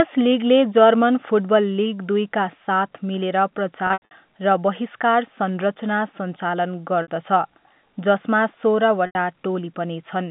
लिगले German football league दुईका साथ मिलेर प्रचार र बहिष्कार संरचना सञ्चालन गर्दछ, जसमा सोह्रवटा टोली पनि छन्।